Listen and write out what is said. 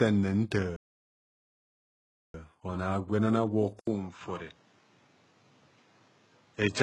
nna thaar onoo agwe gwe oku unfore